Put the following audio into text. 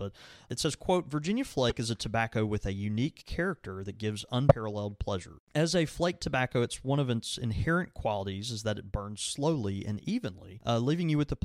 But it says, "quote Virginia Flake is a tobacco with a unique character that." gives unparalleled pleasure. As a flake tobacco, it's one of its inherent qualities is that it burns slowly and evenly, uh, leaving you with the